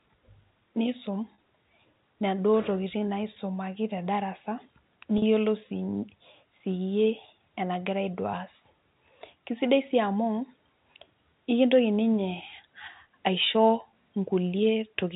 , nisum inaduo tokitin naisumaki tedarasa , niyiolou si siyie enagirae duo aas . Kisidai sii amu ekintoki ninye aisho nkulie